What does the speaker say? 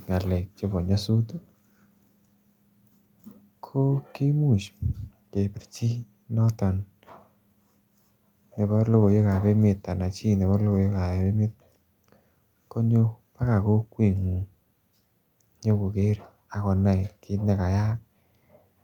ng'alekab nyasut ih ko ki much ke birchi noton nebalogoiwekab emeet ih . Anan chi neba logoiwekab emet konyo baga kokwet ng'ung inyokokere akonai kitnekayak,